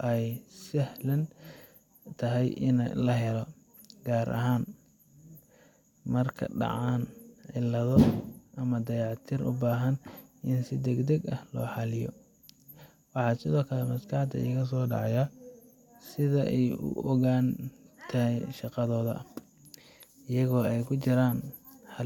ay sahlan tahay in la helo, gaar ahaan marka ay dhacaan cilado ama dayactir u baahan in si degdeg ah loo xalliyo. Waxa sidoo kale maskaxda iiga soo dhacaya sida ay uga go’an tahay shaqadooda, iyadoo ay jiraan